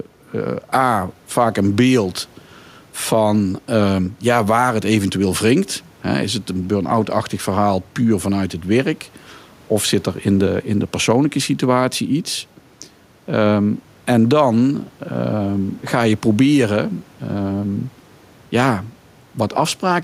eh, A, vaak een beeld van ehm, ja, waar het eventueel wringt. is het een burn-out-achtig verhaal puur vanuit het werk? Of zit er in de, in de persoonlijke situatie iets? en dan ga je proberen ja, wat afspraken